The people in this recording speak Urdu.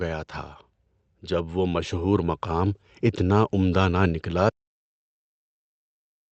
گیا تھا جب وہ مشہور مقام اتنا عمدہ نہ نکلا